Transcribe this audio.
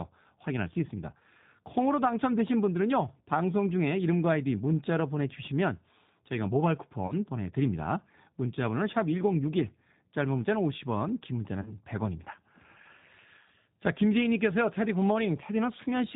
확인할 수 있습니다. 콩으로 당첨되신 분들은요. 방송 중에 이름과 아이디 문자로 보내주시면 저희가 모바일 쿠폰 보내드립니다. 문자 번호는 샵 1061, 짧은 문자는 50원, 긴 문자는 100원입니다. 자, 김재희님께서요, 테디 굿모닝. 테디는 수면